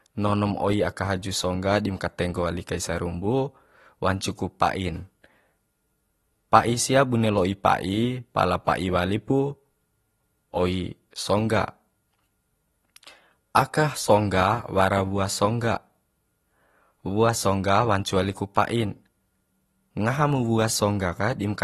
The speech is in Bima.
nonom oi aka haju songga dim ka tenggo li kai sarumbu wancu ku pa'in pa'i sia bune lo'i pa'i pala pa'i wali pu oi songga aka songga wara wua songga wua songga wancu wali ku pa'in ngaha mu wua songga ka dim ka